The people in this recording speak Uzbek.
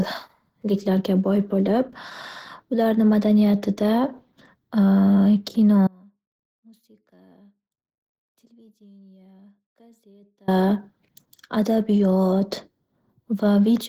xilma-xilliklarga boy bo’lib, ularni madaniyatida kino, adabiyot va video